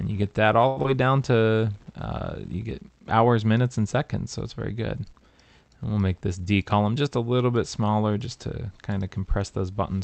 And you get that all the way down to, uh, you get hours, minutes, and seconds, so it's very good. And we'll make this D column just a little bit smaller just to kind of compress those buttons